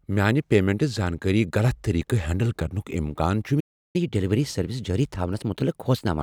میانہ پیمنٹٕچ زانکاری غلط طریقہٕ ہینڈل کرنک امکان چھ مےٚ یہ ڈلیوری سروس جٲری تھونس متعلق کھوژان۔